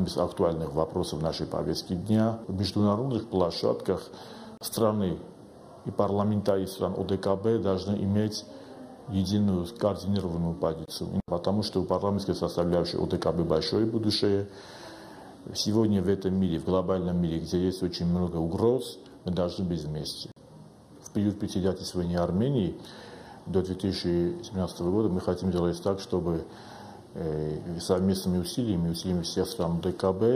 из актуальных вопросов нашей повестки дня. В международных площадках страны и парламентарии стран ОДКБ должны иметь единую координированную позицию, потому что у парламентской составляющей ОДКБ большое будущее, Сегодня в этом мире, в глобальном мире, где есть очень много угроз, мы должны быть вместе. В период председательствования Армении до 2017 года мы хотим сделать так, чтобы э, совместными усилиями, усилиями всех стран ДКБ,